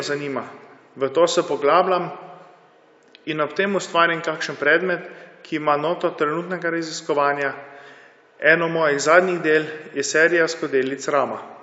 zanima, v to se poglabljam in ob tem ustvarim kakšen predmet, ki ima noto trenutnega raziskovanja, eno mojih zadnjih del je serija skodelic Rama.